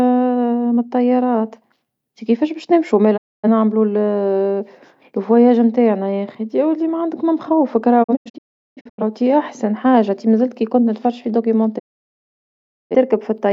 من الطيارات، تي كيفاش باش نمشو حنا نعملو الرحلة نتاعنا يا أخي يا ولدي ما عندك ما مخوفك راهو مش كيف كيف راهو كي احسن حاجة تمزال كي كنت نتفرج في شريك وثائقي تركب فالطيارة